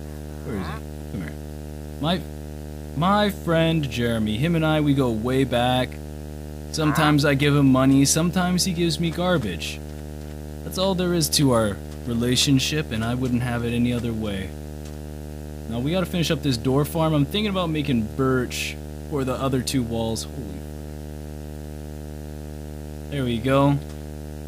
Where is he? Come here. My my friend Jeremy. Him and I we go way back. Sometimes I give him money, sometimes he gives me garbage. That's all there is to our relationship and I wouldn't have it any other way. Now we got to finish up this door farm. I'm thinking about making birch for the other two walls. Holy frick. There we go.